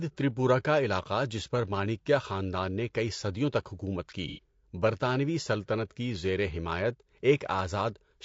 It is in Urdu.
تریپورہ کا علاقہ جس پر مانکیا خاندان نے کئی صدیوں تک حکومت کی، برطانوی سلطنت کی زیرِ حمایت ایک آزاد